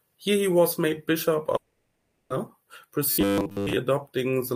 Here he was made Bishop of Sabina, presumably adopting the